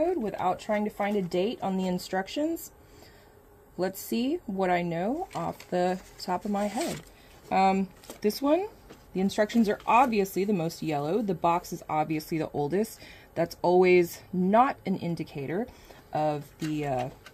without trying to find a date on the instructions. Let's see what I know off the top of my head. Um, this one, the instructions are obviously the most yellow. The box is obviously the oldest. That's always not an indicator of the, uh,